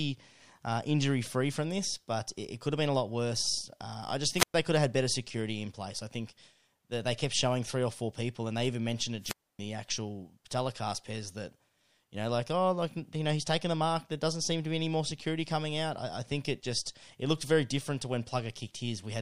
Uh, injury free from this, but it, it, could have been a lot worse. Uh, I just they could have had better security in place. I think that they kept showing three or four people, and they even mentioned it the actual telecast, Pez, that, you know, like, oh, like, you know, he's taking the mark. There doesn't seem to be any more security coming out. I, I think it just, it looked very different to when Plugger kicked his. We had,